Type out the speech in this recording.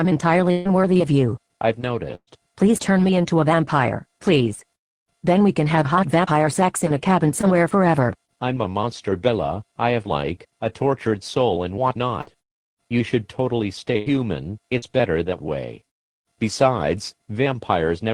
entirely unworthy of you. I've noticed. Please turn me into a vampire, please. Then we can have hot vampire sex in a cabin somewhere forever. I'm a monster Bella, I have like, a tortured soul and whatnot. You should totally stay human, it's better that way. Besides, vampires